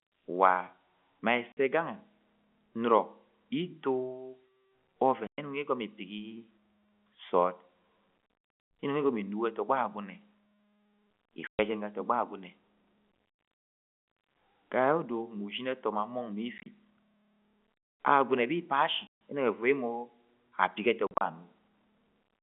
wa ma ẹssẹ gangẹ nọrọ Ito ọuẹn Inọng igọmọ ipigi sọọd, ye Inọng igọmọ inugo ẹtọgbọ Agwagune ife jẹn ga ẹtọgbọ Agwagune, gayeodo ushin ẹtọ ma mọng ma if, it Agwagune be ipa ashi enọng evọi emo apigi ẹtọgbọ ano